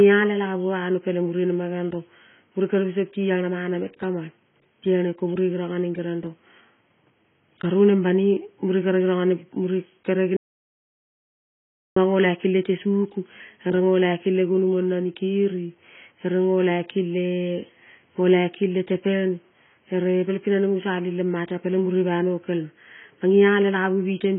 mangea lelavu bano peleng mure nema geriong rong mure kere biso piti al na mana meng kamal piel neng ko mure geriong aneng geriong rong. Karu neng bana mure kere geriong aneng mure kere geniong munga ngo laiki lete suku. Ere ngo laiki le ganu monu ni kerie. ere ngo laiki le, ngo laiki le tepelne. Ere peleng pling nange ngo sali letema peleng mure bai nokelma. Mangea lelavu biteng,